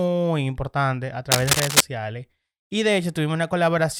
importante a través de redes sociales. Y de hecho, tuvimos una colaboración,